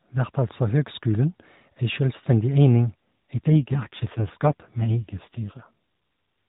vert altså høgskulen ei sjølvstendig eining, eit eige aksjeselskap med eige styre.